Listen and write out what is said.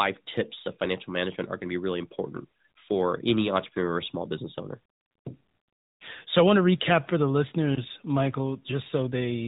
five tips of financial management are going to be really important for any entrepreneur or small business owner. So I want to recap for the listeners, Michael, just so they